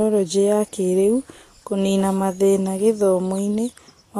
tekinoronjĩ ya kĩĩrĩu kũnina mathĩna gĩthomo-inĩ